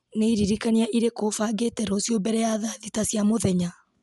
nĩ iririkania irĩkũ bangĩte rũciũ mbere ya thaa thita cia mũthenya